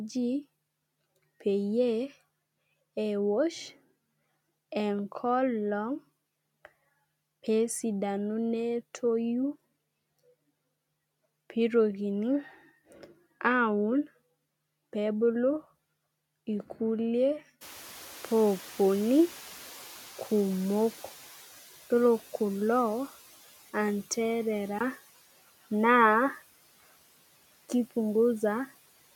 peyie enkolong' pesidanu netoyu pitokini aun pebulu irkulie poponi kumok. Iyiolo kulo anterera naa kipunguza